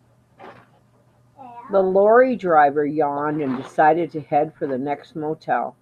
The lorry driver yawned and decided to head for the next motel.